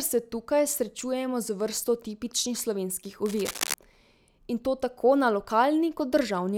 se tukaj srečujemo z vrsto tipičnih slovenskih ovir, in to tako na lokalni kot državni